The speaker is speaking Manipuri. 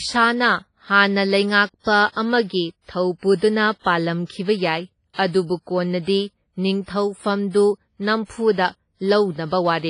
ꯍꯥꯟꯅ ꯂꯩꯉꯥꯛꯄ ꯑꯃꯒꯤ ꯊꯧꯄꯨꯗꯨꯅ ꯄꯥꯜꯂꯝꯈꯤꯕ ꯌꯥꯏ, ꯑꯗꯨꯕꯨ ꯀꯣꯟꯅꯗꯤ ꯅꯤꯡꯊꯧ ꯐꯝꯗꯨ ꯅꯝꯐꯨꯗ ꯂꯧꯅꯕ ꯋꯥꯔꯦꯞ